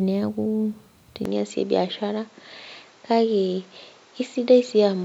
teniaku teniasie biashara kake kisidai sii amu